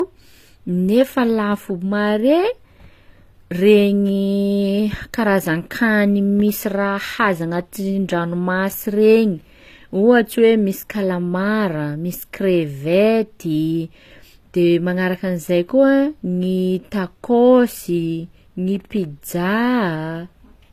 nefa lafo mare, regny karazan-kany misy raha haza agnatin-dranomasy regny, ohatsy hoe misy kalamara, misy crevette i, de magnaraka an'izay koa gny tacos i, gny pizza a.